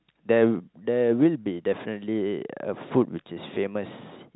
there there will be definitely a food which is famous